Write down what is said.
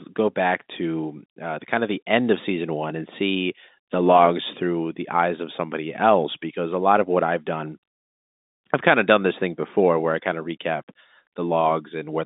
go back to uh, the kind of the end of season one and see the logues through the eyes of somebody else because a lot of what I've done I've kind of done this thing before where I kind of recap the logues and where